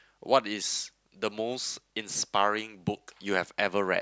what is the most inspiring book you have ever read